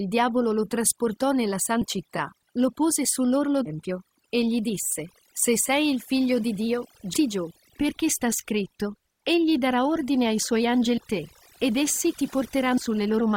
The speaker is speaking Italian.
diavolo lo trasportò nella santa città, lo pose sull'orlo tempio, e gli disse, Se sei il figlio di Dio, gettati giù, perché sta scritto, egli darà ordine ai suoi angeli te, ed essi ti porteranno sulle loro